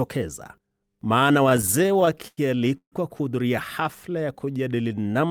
unajitokeza, maana wazee wakialikwa kuhudhuria hafla ya kujadili namna